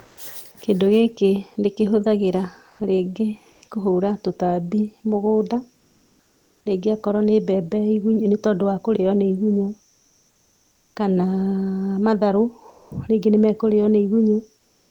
Kĩndũ gĩkĩ ndĩkĩhũthagĩra rĩngĩ kũhũra tũtambi mũgũnda, ningĩ akorwo nĩ mbembe nĩ tondũ wa kũrĩo nĩ igunyũ, kana matharũ rĩngĩ nĩ mekũrĩo nĩ igunyũ,